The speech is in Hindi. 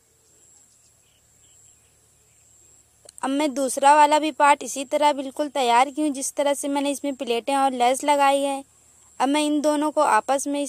अब मैं दूसरा वाला भी पार्ट इसी तरह बिल्कुल तैयार की हूँ जिस तरह से मैंने इसमें प्लेटें और लेस लगाई है अब मैं इन दोनों को आपस में